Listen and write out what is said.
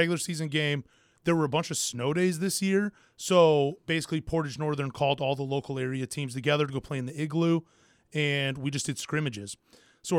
regular season game. There were a bunch of snow days this year, so basically Portage Northern called all the local area teams together to go play in the igloo, and we just did scrimmages. So